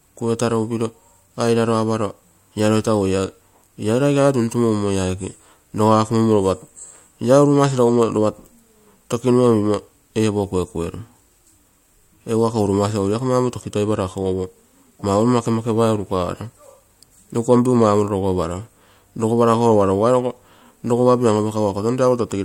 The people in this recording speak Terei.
Kuetaro upiro aparo ia roi tagu ia roi tagu ia roi ege tuntumoru umo ee aike rogumo lai urumasi lopa kunkueru, egu ako urumasi egu maumoro tokitaro. ako opo kupetaigu rukaro, rukompigu lopa maumoro rogoparo, akogo lopa rogopapio an apakagu kesige